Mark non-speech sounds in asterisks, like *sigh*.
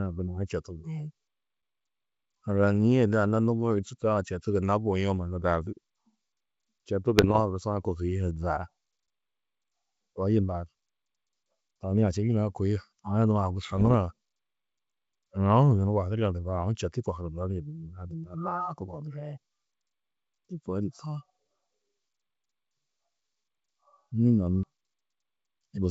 gunna četu buĩ. Haranîe de anna numi-ĩ du čîkã četu gunna buîe mannu *unintelligible* četu gunna horgusu-ã kohîe. *unintelligible* To yillaa du tani aši nurã kôi a *unintelligible* haŋurã, aũ hu yunu wadurdo yugó, aũ četu kohudurdo ni *unintelligible* to koo di. Nû mannu korgusa